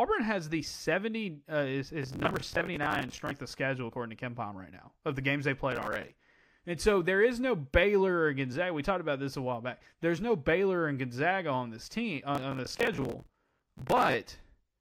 Auburn has the 70 uh, is, is number 79 in strength of schedule according to KenPom right now of the games they played already. And so there is no Baylor or Gonzaga. We talked about this a while back. There's no Baylor and Gonzaga on this team on, on the schedule, but